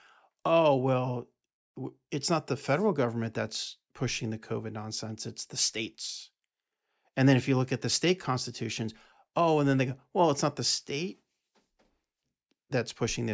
Oh, well, it's not the federal government that's pushing the COVID nonsense, it's the states. And then if you look at the state constitutions, oh, and then they go, well, it's not the state that's pushing